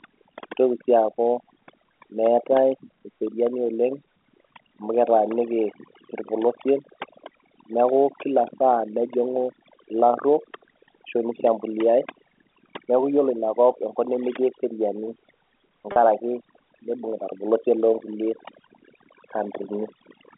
kitoki sii aaku meetai eseriani oleng' amu eketaaniki irpolosien neeku kila saa nejing'u ilarruok nishambuliaa, neeku ore ina kop naa enkop nemetii eseriani amu ninye naibung'ita irpolosien loonkulie pookin le kulie countries.